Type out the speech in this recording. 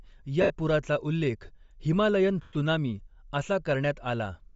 या पुराचा उल्लेख 'हिमालयन त्सुनामी' असा करण्यात आला.